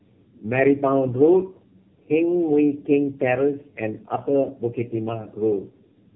Marymount Road Heng Mui Keng Terrace and Upper Bukit Timah Road